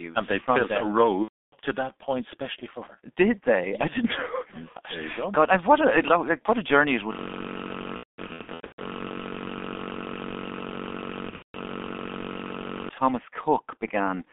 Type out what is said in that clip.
And so they built there. a road up to that point specially for her. Did they? Yeah. I didn't know. There you go. God, and what a like, what a journey it would Thomas Cook began